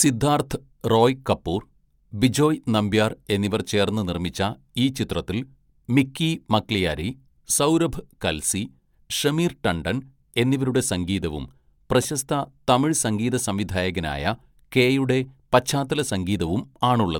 സിദ്ധാർത്ഥ് റോയ് കപൂർ, ബിജോയ് നമ്പ്യാർ എന്നിവർ ചേർന്ന് നിർമ്മിച്ച ഈ ചിത്രത്തിൽ മിക്കി മക്ലിയാരി, സൗരഭ് കൽസി, ഷമീർ ടണ്ടൻ എന്നിവരുടെ സംഗീതവും പ്രശസ്ത തമിഴ് സംഗീതസംവിധായകനായ കെയുടെ പശ്ചാത്തലസംഗീതവും ആണുള്ളത്.